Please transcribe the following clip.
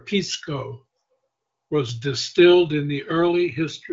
pisco was distilled in the early history